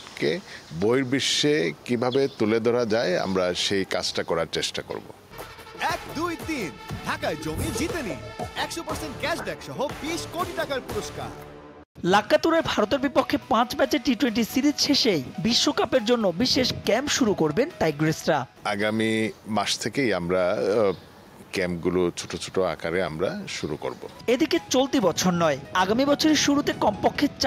সিলেটকে বহির্বিশ্বে কিভাবে তুলে ধরা যায় আমরা সেই কাজটা করার চেষ্টা করব এক দুই তিন ঢাকায় জমি জিতে নিন একশো পার্সেন্ট ক্যাশব্যাক সহ বিশ কোটি টাকার পুরস্কার লাকাতুরে ভারতের বিপক্ষে পাঁচ ম্যাচে টি টোয়েন্টি সিরিজ শেষেই বিশ্বকাপের জন্য বিশেষ ক্যাম্প শুরু করবেন টাইগ্রেসরা আগামী মাস থেকেই আমরা ক্যাম্পগুলো ছোট ছোট আকারে আমরা শুরু করব এদিকে চলতি বছর নয় আগামী বছরের শুরুতে কমপক্ষে